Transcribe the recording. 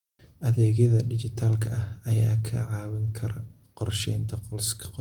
Adeegyada dijitaalka ah ayaa kaa caawin kara qorsheynta